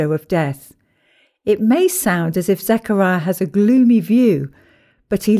of death. It may sound as if Zechariah has a gloomy view, but he